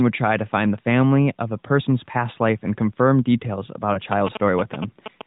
would try to find the family of a person's past life and confirm details about child's story with them.